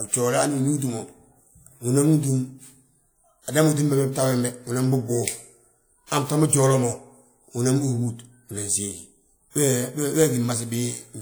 gjoole hanu uñúuti mo. Unan wi túm, a dama utúmbe bta bembe, unan bi ɓuu, han bta ma joolo mo. unan bi húbut, unan siigi, wee gí mmas bii